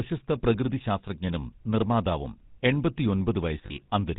പ്രശസ്ത പ്രകൃതി ശാസ്ത്രജ്ഞനും നിർമ്മാതാവും എൺപത്തിയൊൻപത് വയസ്സിൽ അന്തരിച്ചു